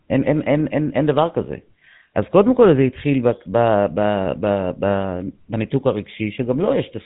אין, אין, אין, אין, אין דבר כזה. אז קודם כל זה התחיל ב, ב, ב, ב, ב, בניתוק הרגשי, שגם לו לא יש